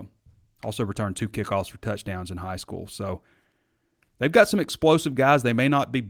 Also returned two kickoffs for touchdowns in high school. So they've got some explosive guys. They may not be